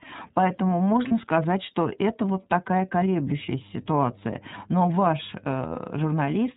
Поэтому можно сказать, что это вот такая колеблющаяся ситуация. Но ваш э, журналист